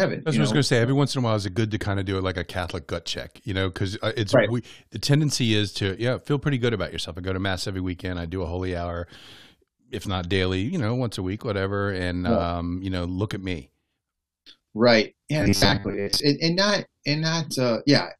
heaven. I was, was going to say every once in a while is it good to kind of do it like a Catholic gut check, you know, because uh, it's right. we, the tendency is to yeah feel pretty good about yourself. I go to mass every weekend. I do a holy hour, if not daily, you know, once a week, whatever. And yeah. um, you know, look at me. Right. Yeah. Exactly. It's it, and not and not uh, yeah.